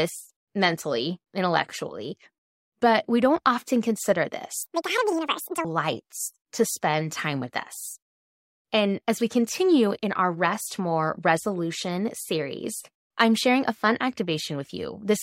this mentally, intellectually, but we don't often consider this. The God of the universe delights to spend time with us. And as we continue in our Rest More resolution series, I'm sharing a fun activation with you. This